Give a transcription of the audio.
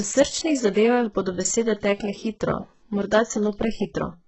srčnih zadevah bodo besede tekle hitro, morda celo prehitro.